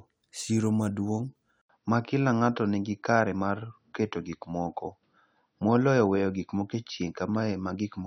chiro maduong' ma kila ng'ato nigi kare mar keto gik moko. Moloyo weyo gik moko e chieng' kamae ma gik